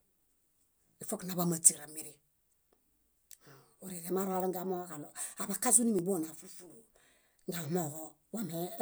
ifok naḃa máźira mirin. Órere maralongen amooġoġaɭo aḃakazunimi boona fúlu fúlu. Ñaamooġo wameenayami